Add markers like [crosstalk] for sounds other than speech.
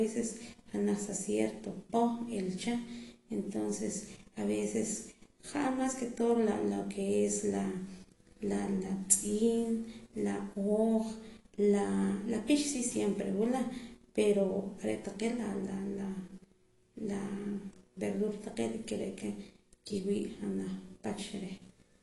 aveces janaj sa cierto poh n'ila cha entonces aveces maas ke todo la lo ke es la tz'iin la ooj la pix si simpre wula pero re' taqee [hesitation] la verdura taqee' ki wii' janaj pach reh